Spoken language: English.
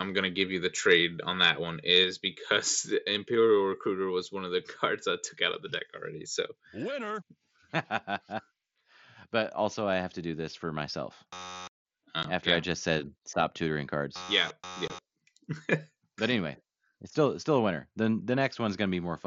I'm gonna give you the trade on that one is because the Imperial Recruiter was one of the cards I took out of the deck already. So winner. but also, I have to do this for myself. Uh, After yeah. I just said stop tutoring cards. Yeah, yeah. but anyway, it's still it's still a winner. Then the next one's gonna be more